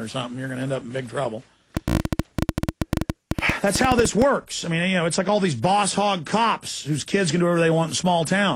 or something. You're going to end up in big trouble. That's how this works. I mean, you know, it's like all these boss Hogg cops whose kids can do whatever they want in small towns.